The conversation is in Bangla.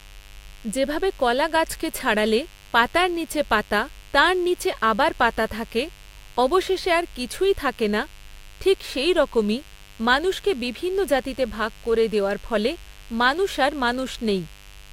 যেভাবে কলা গাছকে ছাড়ালে পাতার নীচে পাতা তার নীচে আবার পাতা থাকে, অবশেষে আর কিছুই থাকেনা, ঠিক সেইরকমই মানুষকে বিভিন্ন জাতিতে ভাগ করে দেওয়ার ফলে মানুষ আর মানুষ নেই।